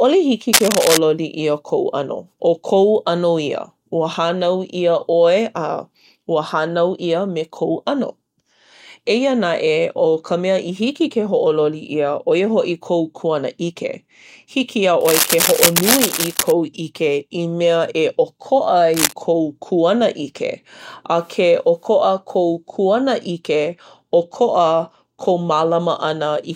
ʻAʻole hiki ke hoʻololi ʻia kou ʻano. ʻO kou ʻano ia. Ua hānau ʻia ʻoe, a ua hānau ʻia me kou ʻano. Eia naʻe ʻo ka mea hiki ke hoʻololi ʻia ʻo ia hoʻi kou kuanaʻike. Hiki iā ʻoe ke hoʻonui i kou ʻike i mea e ʻokoʻa ai kou kuanaʻike. A ke ʻokoʻa kou kuanaʻike, ʻokoʻa kou mālama ʻana i